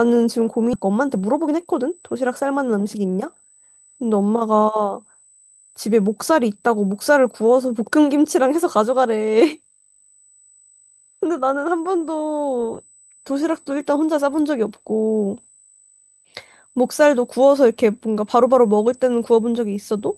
나는 지금 고민인 아까 엄마한테 물어보긴 했거든? 도시락 쌀 만한 음식이 있냐? 근데 엄마가 집에 목살이 있다고 목살을 구워서 볶음김치랑 해서 가져가래. 근데 나는 한 번도 도시락도 일단 혼자 싸본 적이 없고, 목살도 구워서 이렇게 뭔가 바로바로 먹을 때는 구워본 적이 있어도,